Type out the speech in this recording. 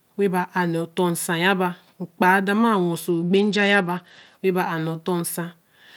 webaa'a nɛɛɔtɔ ñsã yaba. mkpaa dãmaa nnwoso egba nja yaba we baa'a nɔ̃ɔ tɔɔ ñsã